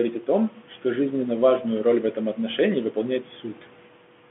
о том, что жизненно важную роль в этом отношении выполняет Суд.